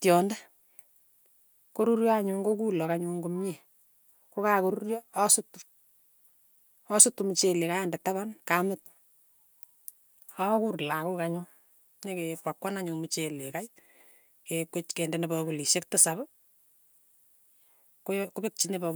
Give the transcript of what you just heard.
ng'etetyonde, koruryo anyun kokulok anyun komie, a kokakoruryo asutu, asutu mchelek kai ande tapan, kaa meto, akuur lakok anyun, nyekepakwan anyun mchelek kai, kekwech kendene pakulishek tisap, koyo kopekchini